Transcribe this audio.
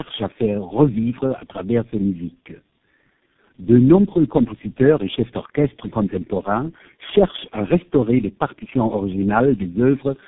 à faire revivre à travers ses musiques de nombreux compositeurs et chefs d'orchestre contemporains cherchent à restaurer des partitions originales des œuvres